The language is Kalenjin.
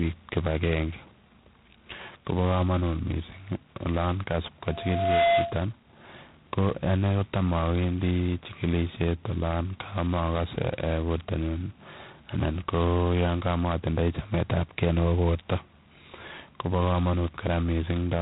biik kibagenge kobo komonutit missing olon kasip kochikil kei chito ko anei kotam awendi chikilisiet olon mokose bortanyun alan yan kamotinye chametab kei nebo borto kobo komonut kora indongetee